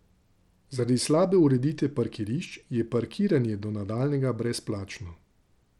Zaradi slabe ureditve parkirišč, je parkiranje do nadaljnjega brezplačno.